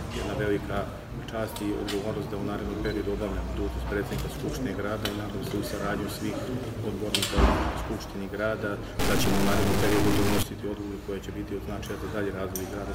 jedna velika čast i odgovornost da u narednom periodu obavljam dužnost predsednika Skupštine grada i nadam se u saradnju svih odbornika u Skupštini grada da ćemo u narednom periodu donositi odgovor koje će biti od značaja za dalje razvoj grada